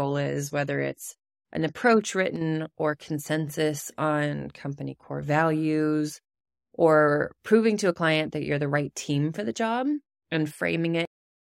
goal is, whether it's an approach written or consensus on company core values or proving to a client that you're the right team for the job and framing it